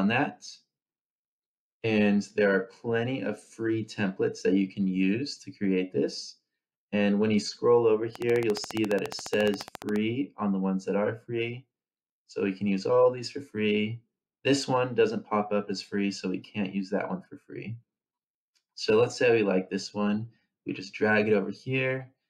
on that. And there are plenty of free templates that you can use to create this. And when you scroll over here, you'll see that it says free on the ones that are free. So you can use all these for free. This one doesn't pop up as free, so we can't use that one for free. So let's say we like this one. We just drag it over here,